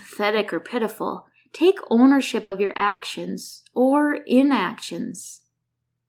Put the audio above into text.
pathetic or pitiful, take ownership of your actions or inactions.